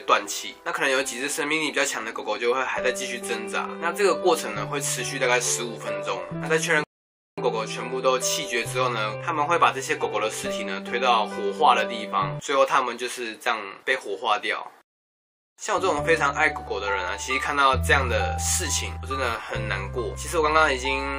断气。那可能有。有几只生命力比较强的狗狗就会还在继续挣扎，那这个过程呢会持续大概十五分钟。那在确认狗狗全部都气绝之后呢，他们会把这些狗狗的尸体呢推到火化的地方，最后他们就是这样被火化掉。像我这种非常爱狗狗的人啊，其实看到这样的事情，我真的很难过。其实我刚刚已经